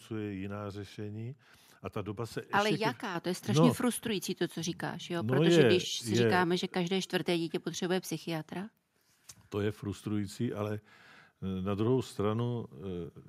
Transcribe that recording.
vynucuje jiná řešení a ta doba se ještě... Ale jaká? To je no. strašně no, frustrující to, co říkáš, jo? No Protože no je, když si je, říkáme, že každé čtvrté dítě potřebuje psychiatra. To je frustrující, ale eh, na druhou stranu eh,